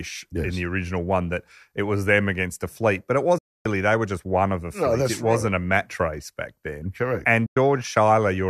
yes. in the original one that it was them against a fleet, but it wasn't really. They were just one of a fleet. No, it right. wasn't a mat race back then. Correct. And George Schuyler, you'll